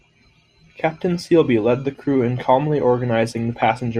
Captain Sealby led the crew in calmly organizing the passengers